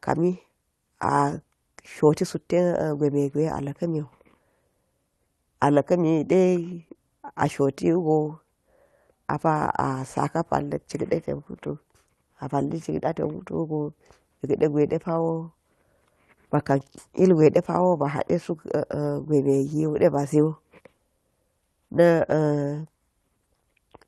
kami a shoti sutten gweme gwe a laka̱miwo, la̱ka̱miyi de a shoti wugo apa a sa pa̱la̱t chikde tan wutu, a palli chik da ten wutu wugo yek de gwedepa wo ba ka ilgwe depawo hade zuk gwemegi wu de ba zi wu